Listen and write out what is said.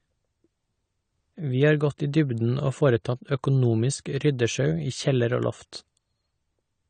- Vi har gått i dybden og foretatt økonomisk ryddesjau i kjeller og loft.